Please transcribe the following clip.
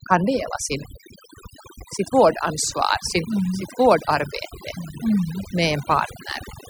kan dela sin, sitt vårdansvar, sin, mm. sitt vårdarbete mm. med en partner,